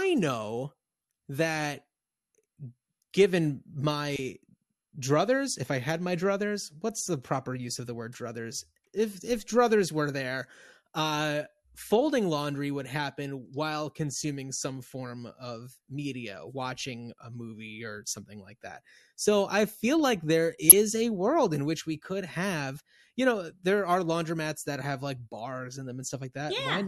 know that given my druthers, if I had my druthers, what's the proper use of the word druthers? If if druthers were there, uh, folding laundry would happen while consuming some form of media, watching a movie or something like that. So I feel like there is a world in which we could have, you know, there are laundromats that have like bars in them and stuff like that. Yeah. Why